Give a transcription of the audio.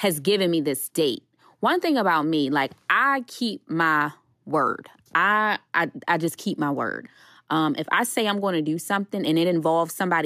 has given me this date. One thing about me, like I keep my word. I I, I just keep my word. Um, if I say I'm going to do something and it involves somebody